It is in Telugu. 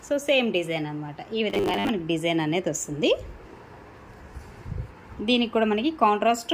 సో సేమ్ డిజైన్ అనమాట ఈ విధంగానే మనకి డిజైన్ అనేది వస్తుంది దీనికి కూడా మనకి కాంట్రాస్ట్